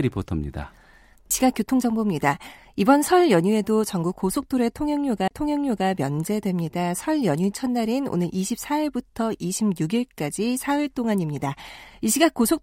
리포터입니다. 시각 교통정보입니다. 이번 설 연휴에도 전국 고속도로의 통행료가 면제됩니다. 설 연휴 첫날인 오늘 24일부터 26일까지 사흘 동안입니다. 이 시각